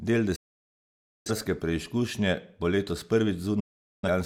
Del kolesarske preizkušnje bo letos prvič zunaj italijanskih